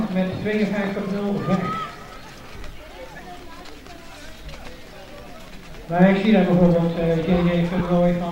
met 52.05. Maar ik zie daar bijvoorbeeld uh, eh, J.J. van